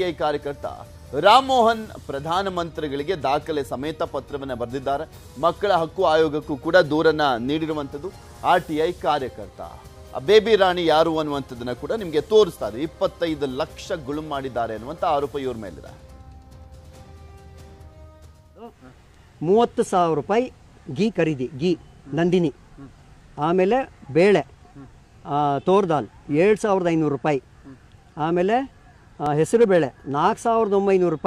I ಕಾರ್ಯಕರ್ತ ರಾಮ್ ಮೋಹನ್ ಪ್ರಧಾನಮಂತ್ರಿಗಳಿಗೆ ದಾಖಲೆ ಸಮೇತ ಪತ್ರವನ್ನು ಬರೆದಿದ್ದಾರೆ ಮಕ್ಕಳ ಹಕ್ಕು ಆಯೋಗಕ್ಕೂ ಕೂಡ ದೂರನ್ನು ನೀಡಿರುವಂಥದ್ದು ಆರ್ ಟಿ ಐ ಕಾರ್ಯಕರ್ತ ಬೇಬಿ ರಾಣಿ ಯಾರು ಅನ್ನುವಂಥದ್ದನ್ನು ಕೂಡ ನಿಮಗೆ ತೋರಿಸ್ತಾ ಇದೆ ಇಪ್ಪತ್ತೈದು ಲಕ್ಷ ಗುಳು ಮಾಡಿದ್ದಾರೆ ಅನ್ನುವಂಥ ಆರೋಪ ಇವ್ರ ಮೇಲಿದೆ ಮೂವತ್ತು ಸಾವಿರ ರೂಪಾಯಿ ಗೀ ಖರೀದಿ ಗೀ ನಂದಿನಿ ಆಮೇಲೆ ಬೇಳೆ ತೋರ್ದಾಲ್ ಎರಡು ಸಾವಿರದ ಐನೂರು ರೂಪಾಯಿ ಆಮೇಲೆ ಹೆಸರು ಬೇಳೆ ನಾಲ್ಕು ಸಾವಿರದ ಒಂಬೈನೂರು ರೂಪಾಯಿ